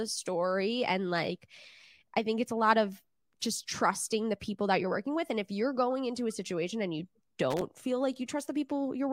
the story. And like, I think it's a lot of just trusting the people that you're working with. And if you're going into a situation and you don't feel like you trust the people you're